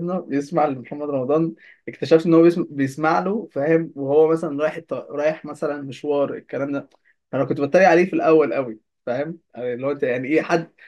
بيسمع لمحمد رمضان اكتشفت ان هو بيسمع, بيسمع له فاهم وهو مثلا رايح الط- رايح مثلا مشوار الكلام ده فانا كنت بتريق عليه في الاول قوي فاهم يعني اللي هو انت يعني ايه حد